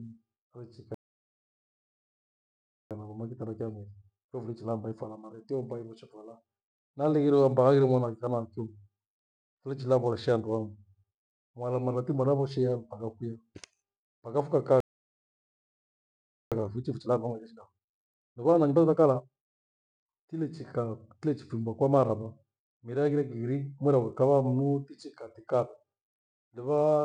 wechikaa na mama kitanda cha miri ufelichi lambai ifara mareteo mbai lichekolaa. Naleghirio mbai iremwana wa kika na wakiumi kulichi napho lushea nduamu. Mwana malati mwanavoshea mpaka kwia, mpaka fukakagha vuichi vichilano no hie shida kho. Lugho ana nyumba ighakala tigichika, tiechifimbo kwa marava mira ighire kiwiri mwira ukawa mnuu tichi kati kava. Ndevohawa